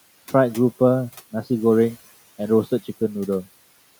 fried grouper Nasi Goreng and Roasted Chicken Noodle